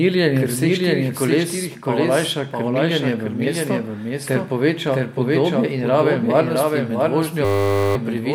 Krmiljenje vseh štirih koles pa olajša krmiljenje v mestu ter poveča udobje in raven varnosti med vožnjo pri